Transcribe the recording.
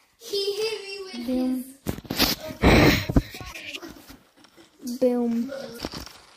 He hit me with Boom. Boom.